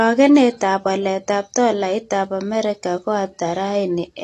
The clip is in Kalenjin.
Karogenetap waletap tolaitap Amerika ko ata raini